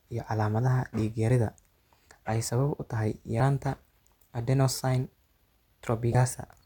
iyo calaamadaha Dhiig-yarida ay sabab u tahay yaraanta Adenosine trobigasa